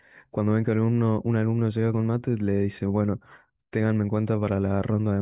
cuando ven que alumno, un alumno llega con mate, le dicen, bueno, ténganme en cuenta para la ronda de